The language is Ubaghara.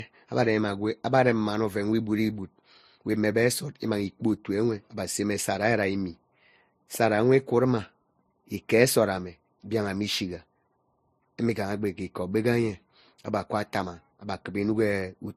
ebe erenime ebe arem mani oven we igweri gwed we mme ebe sor amang aa kpo otuo nwe ebe seme sarai rai imie sarai ikwu ruma ike esorame biang ane ishigha mme ghaha ikee ikor gbwenye ebe akwaa atama ebe kura inuk